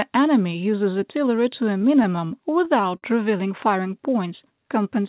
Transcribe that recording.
enemy uses artillery to a minimum without revealing firing points, compensating